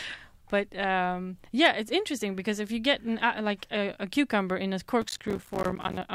But um, yeah, it's interesting because if you get an, uh, like a, a, cucumber in a corkscrew form on a,